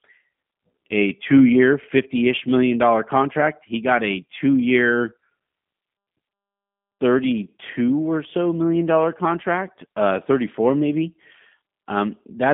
a 2-year 50-ish million dollar contract. He got a 2-year 32 or so million dollar contract, uh 34 maybe. Um that